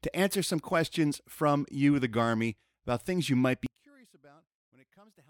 to answer some questions from you, the Garmy, about things you might be curious about when it comes to how